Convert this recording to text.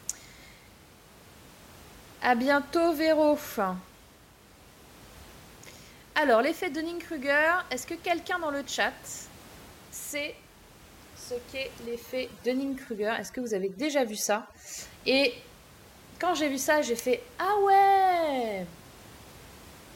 À bientôt, Véro. Alors, l'effet Dunning-Kruger, est-ce que quelqu'un dans le chat sait ce qu'est l'effet Dunning-Kruger Est-ce que vous avez déjà vu ça Et quand j'ai vu ça, j'ai fait Ah ouais